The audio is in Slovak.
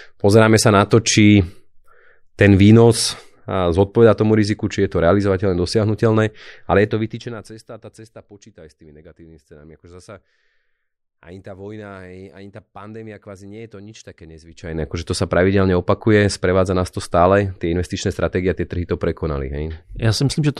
pozeráme sa na to, či ten výnos zodpoveda tomu riziku, či je to realizovateľné, dosiahnutelné, ale je to vytýčená cesta a tá cesta počíta aj s tými negatívnymi scénami. Akože zasa ani tá vojna, ani tá pandémia kvázi nie je to nič také nezvyčajné. Akože to sa pravidelne opakuje, sprevádza nás to stále, tie investičné stratégie a tie trhy to prekonali. Hej. Já si myslím, že to